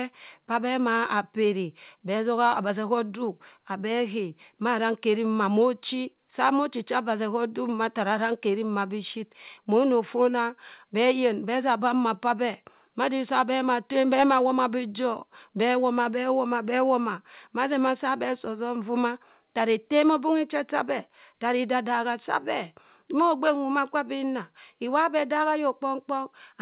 pa abe ma aperii beh soha abasehop duk beh aghe ma arankeri mboma mochi. saa mochicha abasehop mboma tara arankeri mboma bishit. monoh ofona, beh ayin, beh da abeh amaa p'abeh. madii sa mma tem beh womaa bii jọah. Beh woma, beh woma, be womaa. masima beh si osom nvoma, tara etem obunghi che chabeh, tara idadagha sabeh. Ma ogbe nwoma kwa aba inna, waa, beh dagha ayok kpong kpong.